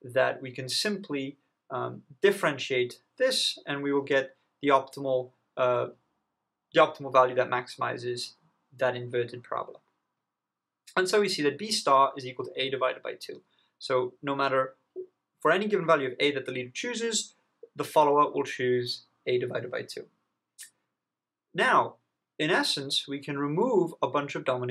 that we can simply um, differentiate this, and we will get the optimal uh, the optimal value that maximizes that inverted problem. And so we see that b star is equal to a divided by 2. So no matter, for any given value of a that the leader chooses, the follower will choose a divided by 2. Now, in essence, we can remove a bunch of dominated